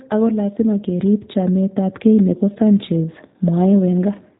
ako lasima keriib chamet ab kei nebo Sanchez", mwae Wenga